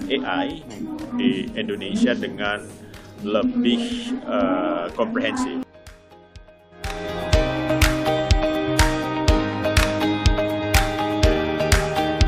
AI di Indonesia dengan lebih uh, komprehensif